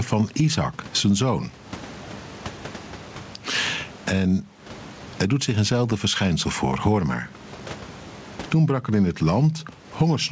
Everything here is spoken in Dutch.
van Isaac, zijn zoon. En er doet zich eenzelfde verschijnsel voor, hoor maar. Toen brak er in het land hongersnood